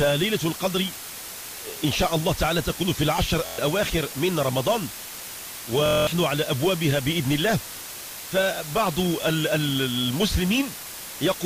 فليلة القدر إن شاء الله تعالى تكون في العشر الأواخر من رمضان ونحن على أبوابها بإذن الله فبعض المسلمين يقومون